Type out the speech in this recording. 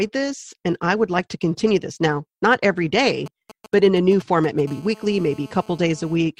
this and I would like to continue this. Now, not every day, but in a new format, maybe weekly, maybe a couple days a week.